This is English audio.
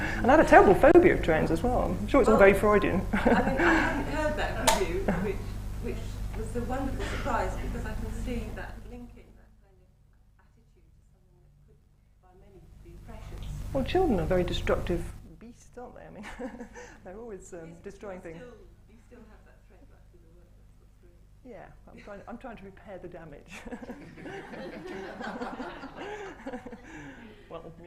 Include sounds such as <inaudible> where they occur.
I had a terrible phobia of trains as well. I'm sure it's well, all very Freudian. I mean, I hadn't heard that from you, which, which was a wonderful surprise because I can see that linking, that kind of attitude to something that could, by many, be precious. Well, children are very destructive beasts, aren't they? I mean, <laughs> they're always um, destroying things. Still, you still have that yeah, I'm trying, I'm trying to repair the damage. well, you